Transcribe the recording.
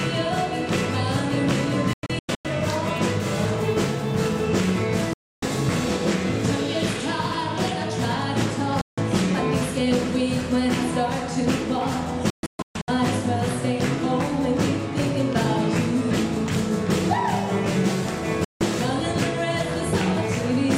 weak when I start to fall I might as well stay home and keep thinking about you